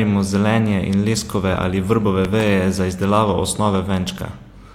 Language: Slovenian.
zelenje in leskove ali vrbove veje za izdelavo osnove venčka.